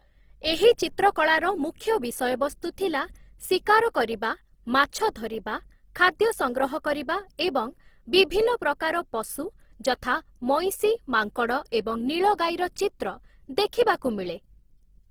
ଏହି ଚିତ୍ରକଳାର ମୁଖ୍ୟ ବିଷୟବସ୍ତୁ ଥିଲା, ଶିକାର କରିବା, ମାଛଧରିବା, ଖାଦ୍ୟ ସଂଗ୍ରହ କରିବା ଏବଂ ବିଭିନ୍ନ ପ୍ରକାର ପଶୁ ଯଥା ମଇଁଷି, ମାଙ୍କଡ଼ ଏବଂ ନୀଳଗାଈର ଚିତ୍ର ଦେଖିବାକୁ ମିଳେ ।